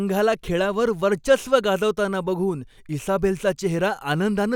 संघाला खेळावर वर्चस्व गाजवताना बघून इसाबेलचा चेहरा आनंदानं